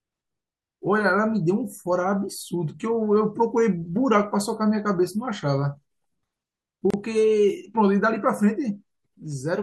Olha, ela me deu um fora absurdo, que eu, eu procurei buraco para socar minha cabeça e não achava. Porque, pronto, e dali para frente, zero